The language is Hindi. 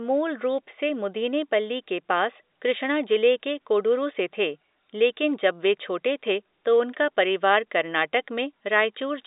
मूल रूप से मुदीनेपल्ली के पास कृष्णा जिले के कोडुरु से थे, लेकिन जब वे छोटे थे तो उनका परिवार कर्नाटक में रायचूर